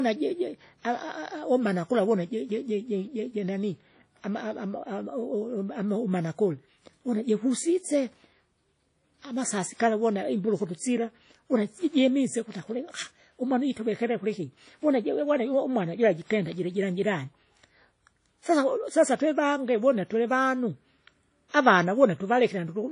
vona jiji umana kula vuna ji- nji- ji- ji- jinani ama- ama- ama- u- u- uma- umana kula, une jikusise, amasasi gala wona imulukutu sila, une sijimise ukuta kuli umwana ujituvekere kuliki, vune je vune vo umwana jira jitenga jiirijirani jirani, sasa ulu sasa twevange vuna vuna tulivanu, avana vuna tuvaleke tuvalekera ndutu